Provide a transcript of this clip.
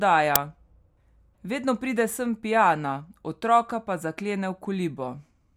dodaja: 'Vedno pride sem pijana, otroka pa zaklene v kolibo.